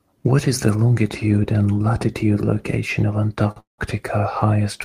What is the longitude and latitude location of Antarctica highest